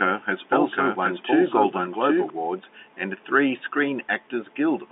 Falco has also won two Golden Globe Awards and three Screen Actors Guild